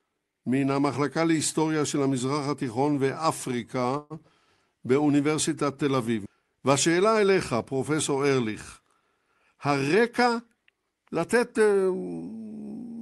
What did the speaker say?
מן המחלקה להיסטוריה של המזרח התיכון ואפריקה באוניברסיטת תל אביב. והשאלה אליך, פרופסור ארליך, הרקע, לתת אה,